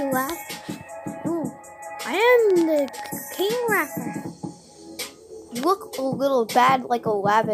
you laugh. I am the king rapper. You look a little bad like a lavish